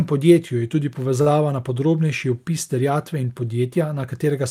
podjetju je tudi povezava na podrobnejši opis terjatve in podjetja, na katerega